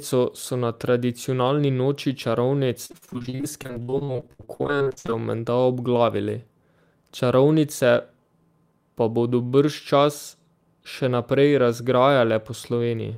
so na tradicionalni noči čarovnic v Fužinskem domu upokojencev menda obglavili, čarovnice pa bodo bržčas še naprej razgrajale po Sloveniji.